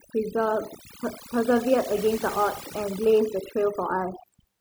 persevered against the odds and blazed the trail for us